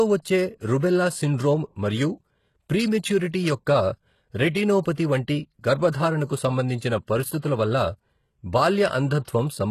వచ్చే rubella syndrome మరియు prematurity యొక్క రెటినోపతి వంటి గర్భధారణకు సంబంధించిన పరిస్థితుల వల్ల బాల్య అంధత్వం